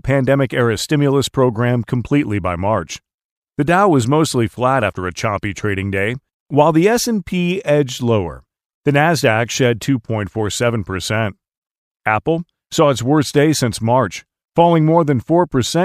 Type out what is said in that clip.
pandemic era stimulus program completely by March. The Dow was mostly flat after a choppy trading day, while the S&P edged lower. The Nasdaq shed 2.47%. Apple saw its worst day since March, falling more than 4%